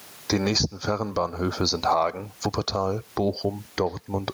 Die nächsten Fernbahnhöfe sind Hagen, Wuppertal, Bochum, Dortmund